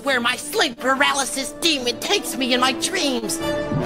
where my sleep paralysis demon takes me in my dreams.